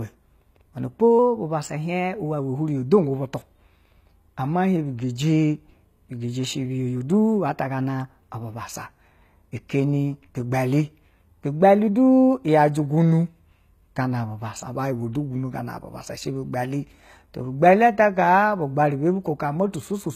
o wene bubase hien iwewee she yim bodugo butu, ama ehie bageje bugawe biyoyu du bata gaba ubu bubassa, ekeinibu gbaleyi bugbayidu iyale gunu, gana bubassa bahiba du to bu gbaliyi ata kaa bugbave ebe buho ama tusoso